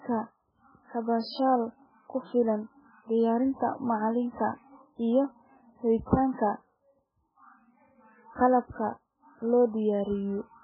kaabayaasha ku filan, diyaarinta macalinka, iyo helitaanka qalab la diyaariyo.